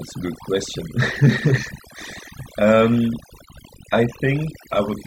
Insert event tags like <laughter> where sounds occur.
That's a good question. <laughs> um, I think I would